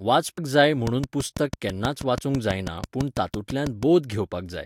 वाचपाक जाय म्हुणून पुस्तक केन्नाच वाचूंक जायना पूण तातुंतल्यान बोध घेवपाक जाय.